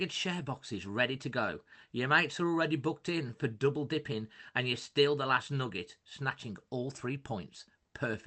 share boxes ready to go. Your mates are already booked in for double dipping, and you steal the last nugget, snatching all three points. Perfect.